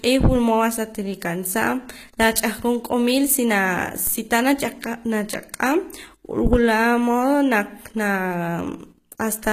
q'iij wulmood hasta tirikansaam la ch'ahqon q'omil si naa si tah nachaq'aam wula mood na naa hasta